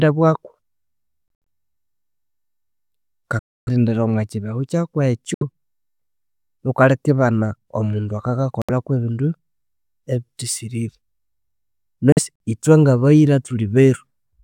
bwaku. Kakayirindira omwakyibehu kyaku ekyu nuku kalikibana omundu akakakolhaku ebindu ebithisirire. Ghunasi ithwe ngabayira thuli beru,